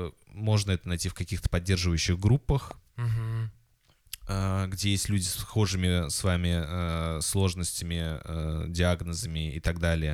можно это найти в каких-то поддерживающих группах, угу. где есть люди с схожими с вами э, сложностями, диагнозами и так далее.